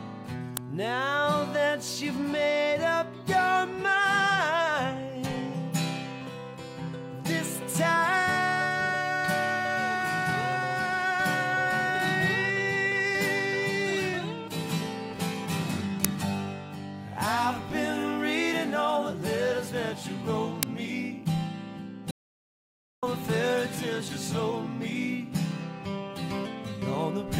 Now that you've made up your mind, this time I've been reading all the letters that you wrote me, the fairy tales you sold me on the